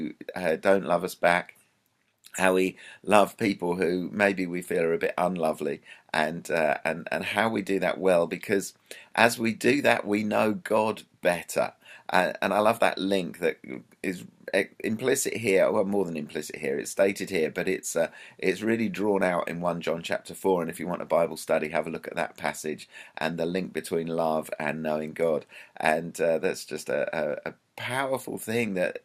uh, don't love us back, how we love people who maybe we feel are a bit unlovely, and, uh, and, and how we do that well because as we do that, we know God better and, and I love that link that is eh, implicit here well more than implicit here it's stated here but it's uh, it's really drawn out in 1 John chapter 4 and if you want a bible study have a look at that passage and the link between love and knowing God and uh, that's just a, a, a powerful thing that